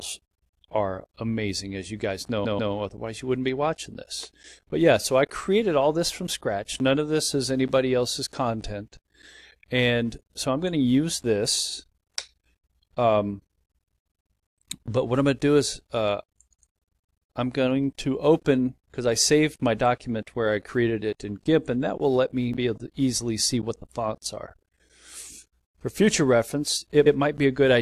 are amazing, as you guys know, otherwise you wouldn't be watching this. But yeah, so I created all this from scratch. None of this is anybody else's content. And so I'm going to use this. Um, but what I'm going to do is uh, I'm going to open because I saved my document where I created it in GIMP and that will let me be able to easily see what the fonts are. For future reference, it might be a good